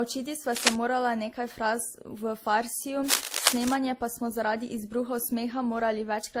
Naučiti sva se morala nekaj fraz v farsiju, snemanje pa smo zaradi izbruhov smeha morali večkrat